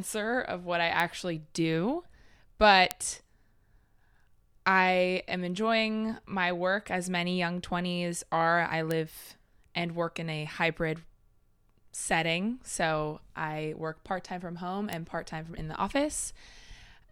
answer of what I actually do, but I am enjoying my work as many young 20s are. I live and work in a hybrid setting. So I work part time from home and part time from in the office